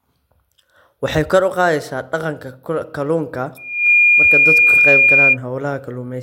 Waxay kor u qaadaysaa dhaqanka kulanka marka dadku ka qaybqaataan hawlaha kalluumaysiga.